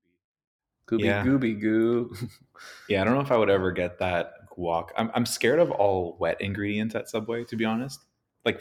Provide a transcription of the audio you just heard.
Gooby yeah. gooby goo. yeah, I don't know if I would ever get that guac. I'm, I'm scared of all wet ingredients at Subway, to be honest. Like